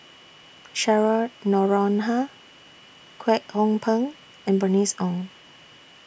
Cheryl Noronha Kwek Hong Png and Bernice Ong